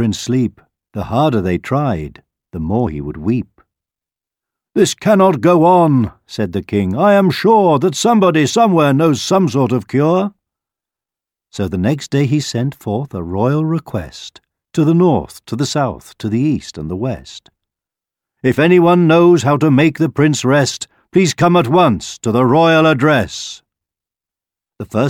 prince sleep, the harder they tried, the more he would weep. This cannot go on, said the king. I am sure that somebody somewhere knows some sort of cure. So the next day he sent forth a royal request to the north, to the south, to the east, and the west. If anyone knows how to make the prince rest, please come at once to the royal address. The first